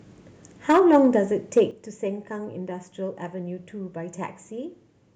how long does it take to Sengkang Industrial Avenue Two by taxi